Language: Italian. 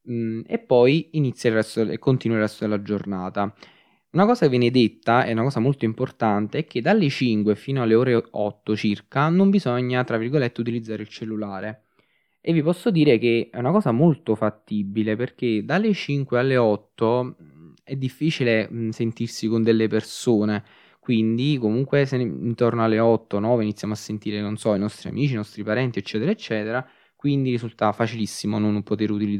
Mm, e poi inizia il resto e continua il resto della giornata. Una cosa che viene detta, e una cosa molto importante, è che dalle 5 fino alle ore 8 circa non bisogna, tra virgolette, utilizzare il cellulare. E vi posso dire che è una cosa molto fattibile perché dalle 5 alle 8 è difficile mh, mhmm, sentirsi con delle persone. Quindi, comunque, se intorno alle 8, 9 iniziamo a sentire, non so, i nostri amici, i nostri parenti, eccetera, eccetera. Quindi risulta facilissimo non poter utilizzare